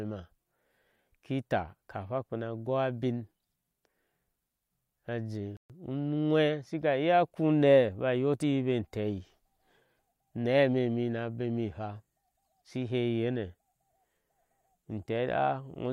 bema kapa kpena goi abiŋ a jee ujwɛ shiki iya a kho unee ba yotihi be intewi une eme mi na bemi hwa ishi hee inyene intee asa heti ahh